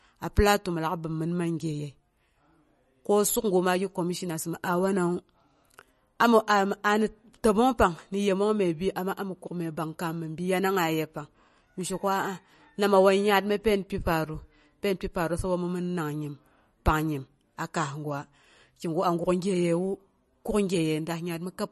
a plato mɨn lak bəommin man gyeyəi ko sukguma gi commissioners mi aa wanawu ami aye mi ani təmong pang ni yemong mai bi ama ami kuk məi bang kaam mɨn bi yanangnga ayepang. Mi sheko, nama wan yaat ni pain pi faaru, pain pi faaru sabo mi min nang nyimi, pang nyim a kaasgwa, kigu a guk gyewu, kuk gyeye daas yaat mi kab